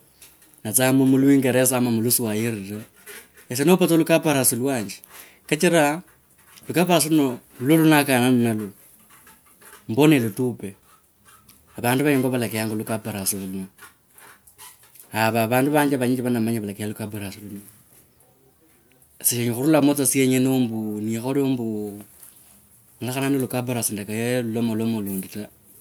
natsa mulu, mulwingereza ama muluswahili ta. Esye nopa olukabras lwanje kachira lukabras luno nilwo luna kona ninalwo mbona litupwe avandu va yingo vala. kayanga lukabras luno. avandu vanje vanyinji va ndomanya valakayanga lukabras luno, senyela khurulamo tsa syenyene ombu nikhole ombu ndalakhananga nende lukabras ndakayo lulomolomo lundi ta